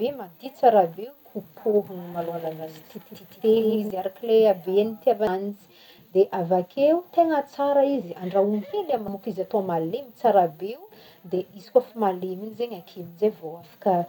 be madio tsara be kopohigny malongany izy titititehigna izy arak'ilay habeany itiavan'tegna agnanjy de avakeo tegna tsara izy andrahoigny hely amy mô ko izy atao malemy tsara be o de izy kofa malemy igny zegny ake amjay vao afaka